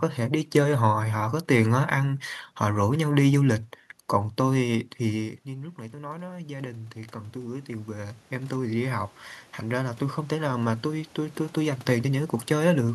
có thể đi chơi họ họ có tiền á ăn họ rủ nhau đi du lịch còn tôi thì, thì như lúc nãy tôi nói đó gia đình thì cần tôi gửi tiền về em tôi thì đi học thành ra là tôi không thể nào mà tôi tôi tôi tôi dành tiền cho những cái cuộc chơi đó được